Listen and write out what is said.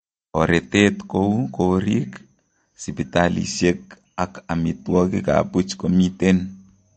Toretet kouu koriik, sipitalisiek ak omitwogik ab buch komiten